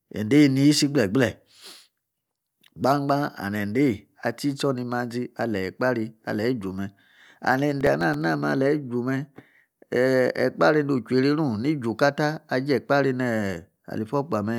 endei inisi gble; gble and endei atsi tsor ni mansii Ekpaari alayyi juw me and endei ana ina alayi juw me eh. Ekpaari nu uchu eraruu ni juw kata nee Aliforkpa